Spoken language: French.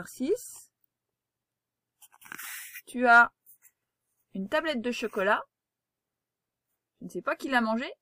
exercice, tu as une tablette de chocolat. Je ne sais pas qui l'a mangé,